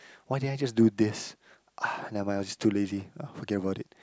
why didn't I just do this ah never mind I'm just too lazy ah forget about it